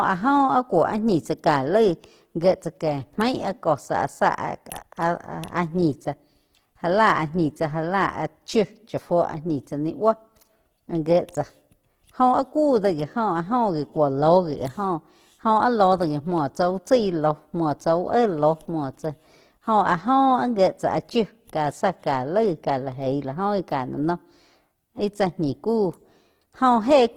áh go cúo áh ñih tsá ká laig gíe tsáke maig áh cosa áh záh ah-ah ñi tsá já lá áh ñi tsá já la áh chiu chá fuo áh ñih tsá ni bou áh gie tsá jóh áh kúh do gi óh áh jo gí cuo lóh gi áh goh, goh áh lo do gi múo tsá uh chaí ló muo tsá úh éh loh múo tsá jóh áh joh áh gié tsá áh chiu gá zá ka laig ka lá geih la óh gi ká lá noh íh chá ñiih kúh joh éh